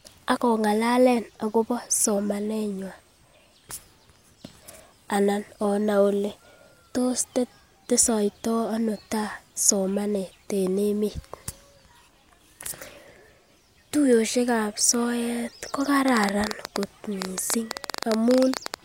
ak ongalalen agobo somanenywaan anan onaai ole tos tesoitoi ano taai somaneet en emet, tuyoshek ab soet ko karararn kot mising amuun